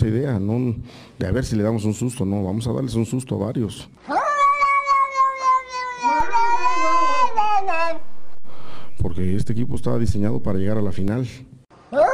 idea, no de a ver si le damos un susto, no, vamos a darles un susto a varios. Porque este equipo estaba diseñado para llegar a la final.